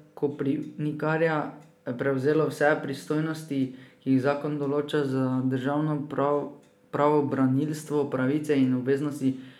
Koprivnikarja prevzelo vse pristojnosti, ki jih zakon določa za državno pravobranilstvo, pravice in obveznosti,